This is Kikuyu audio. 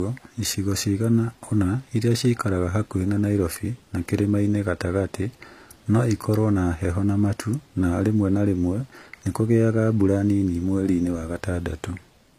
icigo cigana ũna iria ciikaraga hakuhĩ na Nairobi na Kĩrĩmainĩ gatagatĩ no ikorũo na heho na matu, na rĩmwe na rĩmwe nĩ kũgĩaga mbura nini mweri-inĩ wa gatadatũ.